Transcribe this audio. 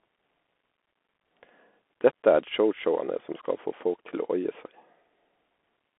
Dette er chow-chowane som skal få folk til å oia seg.